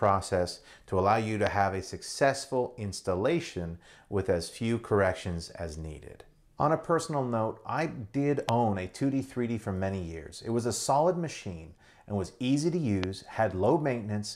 process to allow you to have a successful installation with as few corrections as needed. On a personal note, I did own a 2D 3D for many years. It was a solid machine and was easy to use, had low maintenance,